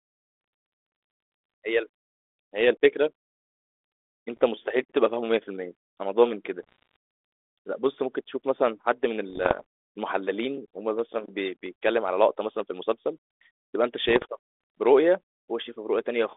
هي هي الفكره انت مستحيل تبقى فاهمه 100% انا ضامن كده لا بص ممكن تشوف مثلا حد من ال- المحللين وما مثلا بي- بيتكلم على لقطه مثلا في المسلسل تبقى انت شايفها برؤيه وهو شايفها برؤيه تانية